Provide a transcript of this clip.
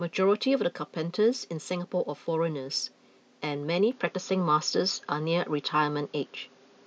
majority of the carpenters in Singapore are foreigners and many practising masters are nearing retirement age